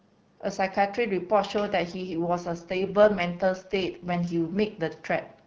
a psychiatric report showed that he he was a stable mental state when he made the threat